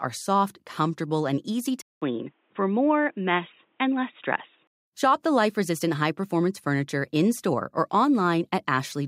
are soft, comfortable, and easy to clean for more mess and less stress. Shop the life resistant high performance furniture in store or online at